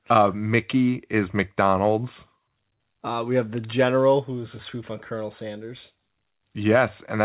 Uh, Mickey is McDonald's. Uh, we have the general who is a spoof on Colonel Sanders. Yes, and